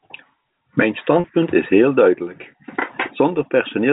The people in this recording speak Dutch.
Mijn standpunt is heel duidelijk: zonder